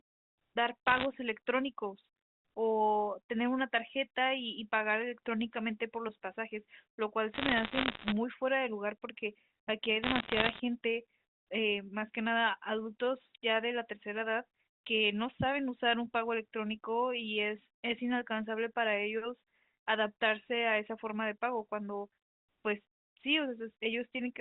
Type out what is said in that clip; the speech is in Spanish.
dar pagos electrónicos o tener una tarjeta y, y pagar electrónicamente por los pasajes, lo cual se me hace muy fuera de lugar porque aquí hay demasiada gente, eh, más que nada adultos ya de la tercera edad, que no saben usar un pago electrónico y es, es inalcanzable para ellos adaptarse a esa forma de pago cuando pues sí, o sea, es- ellos tienen que